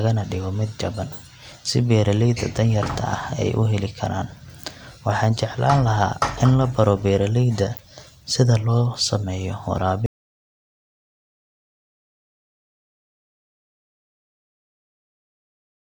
lagana dhigo mid jaban si beeraleyda danyarta ah ay u heli karaan. Waxaan jeclaan lahaa in la baro beeraleyda sida loo sameeyo waraabin